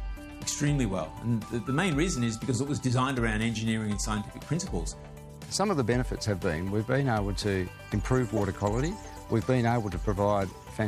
extremely well. And the, the main reason is because it was designed around engineering and scientific principles. Some of the benefits have been we've been able to improve water quality, we've been able to provide